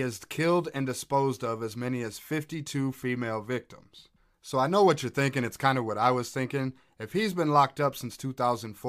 has killed and disposed of as many as 52 female victims. So I know what you're thinking, it's kind of what I was thinking. If he's been locked up since 2004,